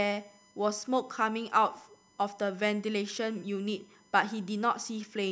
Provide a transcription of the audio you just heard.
there was smoke coming out of the ventilation unit but he did not see